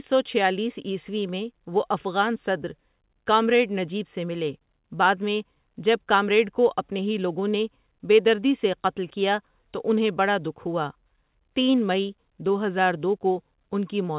سو چھیالیس عیسوی میں وہ افغان صدر کامریڈ نجیب سے ملے بعد میں جب کامریڈ کو اپنے ھی لوگوں نے بیدردی سے قتل کیا تو انھیں بڑا دکھ ہوا تین مٸی دو ہزار دو کو ان کی موت